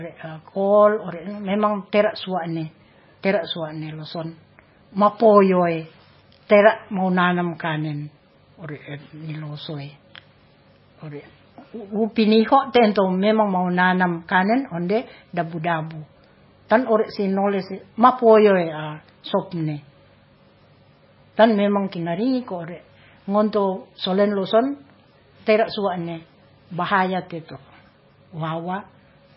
ore kol, ore ne memang tera suwa'ne, tera' suwa'ne loson mapoyoe tera mo nanam kanen ore en nilo soe. Ore wu piniho ten to memang mau nanam kanen onde dabu-dabu tan ore si nolese mapoyoe sop netan memang kinari ko ore ngonto solen loson tera' suwa'ne bahaya te to wawa,